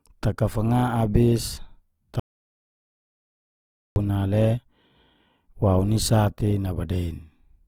Takafanga abis, na le waun i sate nabadein